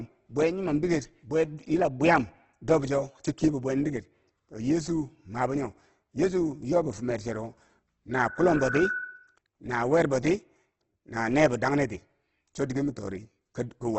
bwe nyomom diker bweyila bwiyam dobcho chokiyibo bwenin diker to yeechu mabo nyo yeechu nyo bifumer chero na kulom boti, na werboti, na nebo dangneti chodike monitori ki